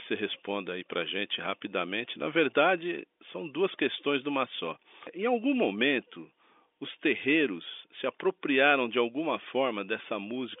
você responda aí para gente rapidamente. Na verdade, são duas questões de uma só. Em algum momento, os terreiros se apropriaram de alguma forma dessa música